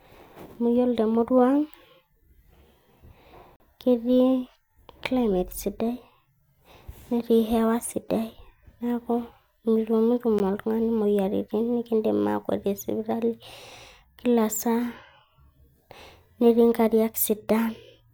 Amu yiolo temurua ang ketii climate sidai netii hewa sidai niaku mitumutum oltungani moyiaritin nikidim akwetie sipitali kila saa, netii nkariak sidan